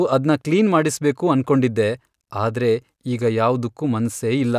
ಅದ್ನ ಕ್ಲೀನ್ ಮಾಡಿಸ್ಬೇಕು ಅನ್ಕೊಂಡಿದ್ದೆ, ಆದ್ರೆ ಈಗ ಯಾವ್ದುಕ್ಕೂ ಮನ್ಸೇ ಇಲ್ಲ.